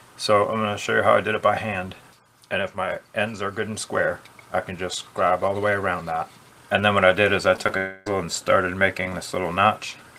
So I'm going to show you how I did it by hand. And if my ends are good and square, I can just grab all the way around that. And then what I did is I took a chisel and started making this little notch.